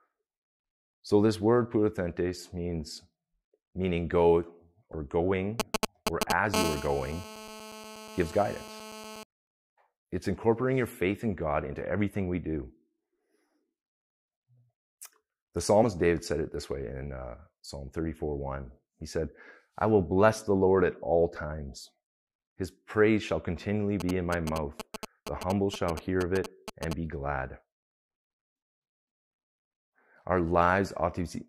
So this word poreuthentes means meaning go or going or as you are going gives guidance. It's incorporating your faith in God into everything we do. The psalmist David said it this way in uh, Psalm 34 1. He said, I will bless the Lord at all times. His praise shall continually be in my mouth. The humble shall hear of it and be glad. Our lives ought to